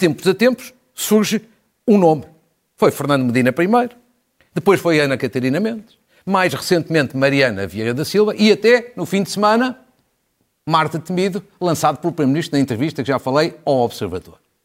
tempos a tempos surge um nome. Foi Fernando Medina primeiro, depois foi Ana Catarina Mendes, mais recentemente Mariana Vieira da Silva e até, no fim de semana, Marta Temido, lançado pelo Primeiro-Ministro na entrevista que já falei ao Observador.